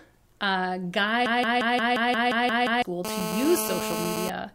uh, guide School to use social media?